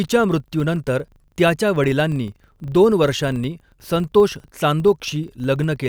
तिच्या मृत्यूनंतर त्याच्या वडिलांनी दोन वर्षांनी संतोष चांदोकशी लग्न